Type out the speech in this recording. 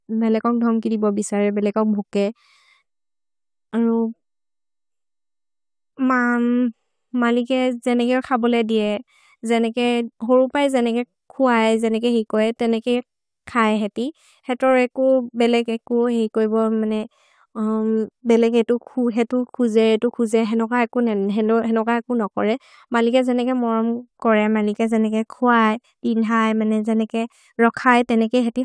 मलिकोर् धोम् किरिबो बिसरे। मलिकोर् मुके। अरो। म। मलिक् जनेके खबोले दिए। जनेके, होरु पए जनेके कुअए, जनेके हिकोए। तेनेके खए हेति। हेतो रेकु मलिक् एकु हिकोए बो, मेने। मलिक् एतु कुजे, एतु कुजे। हेनोक एकु नो कोरे। मलिक् जनेके मोरम् कोरे, मलिक् जनेके कुअए। दिन्हए, मेने जनेके रोखए, तेनेके हेति